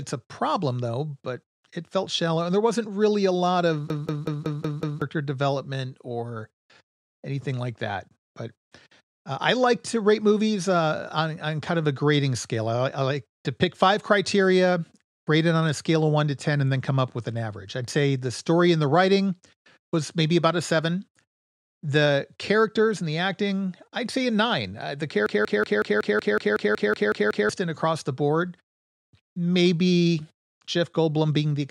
it's a problem though, but it felt shallow, and there wasn't really a lot of character development or anything like that. But uh, I like to rate movies uh, on on kind of a grading scale. I, I like to pick five criteria, rate it on a scale of one to ten, and then come up with an average. I'd say the story and the writing was maybe about a seven. The characters and the acting, I'd say a nine. Uh, the characters consistent across the board. Maybe Jeff Goldblum being the